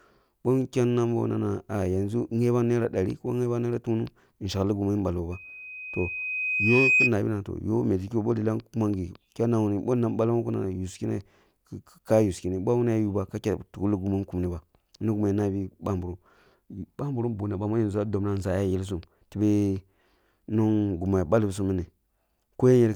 bon kyam nambo nana yanʒu nghebam naira dari ko nghebam naira tungnung, nshekhi gimi baliboba toh yoh meti kigho ki nana yoh lelah kunam gi boh bin balambo kun na yu su kene ka yu su kene boh wuna yuba kada yunghi gimin kumni ba. Mini ni gimi ya nabi babirim. Babirim bunna bami yanʒu ah dobna nʒah ah ya yelsun tebe gimi ya nana bi sum mini, koyem yereh